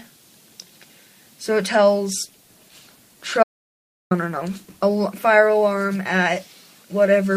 So it tells trouble, no, no, a fire alarm at whatever